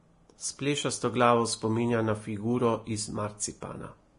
S plešasto glavo spominja na figuro iz marcipana.